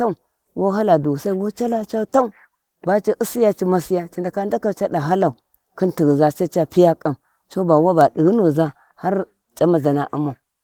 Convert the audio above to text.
sau wo ha dusai wa ta calth co tau ba ci usiya ci masiya ci ndaka ndakau cada halau khin tighiza sa ca piya ƙam waba dighunaza har c`amazau umau.